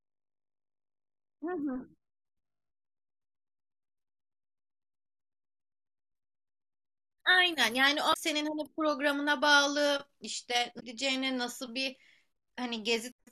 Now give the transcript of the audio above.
Hı hı. Aynen yani o senin hani programına bağlı işte gideceğine nasıl bir hani gezi tarzı